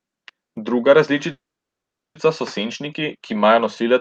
Druga različica so senčniki, ki imajo nosilec